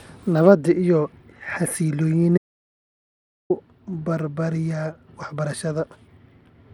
Nabadda iyo xasiloonida barbaariyaa waxbarashada .